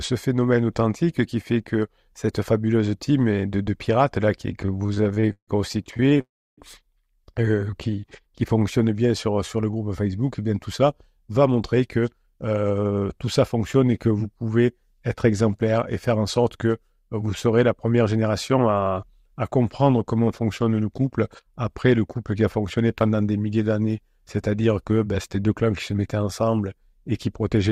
phénomène authentique qui fait que cette fabuleuse team de, pirates là, que vous avez constituée, euh, qui, fonctionne bien sur, sur le groupe Facebook, eh bien tout ça va montrer que tout ça fonctionne et que vous pouvez être exemplaire et faire en sorte que vous serez la première génération à comprendre comment fonctionne le couple après le couple qui a fonctionné pendant des milliers d'années c'est-à-dire que ben, c'était deux clans qui se mettaient ensemble et qui protégeaient